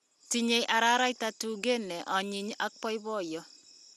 Tinyei araraita tuge nionyiny ak poipoiyo.